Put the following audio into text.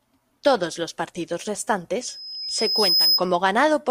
Todos los partidos restantes se cuentan como ganado por